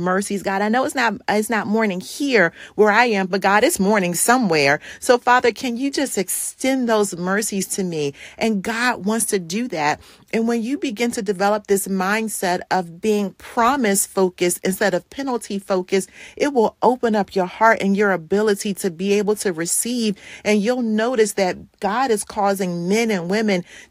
mercies, God. I know it's not it's not morning here where I am, but God, it's morning somewhere. So Father, can you just extend those mercies to me? And God God wants to do that. And when you begin to develop this mindset of being promise focused instead of penalty focused, it will open up your heart and your ability to be able to receive. And you'll notice that God is causing men and women